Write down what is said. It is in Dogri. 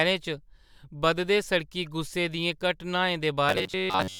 च बधदे सड़की गुस्से दियें घटनाएं दे बारे च